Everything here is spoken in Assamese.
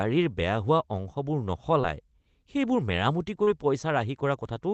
গাড়ীৰ বেয়া হোৱা অংশবোৰ নসলাই সেইবোৰ মেৰামতি কৰি পইচা ৰাহি কৰা কথাটো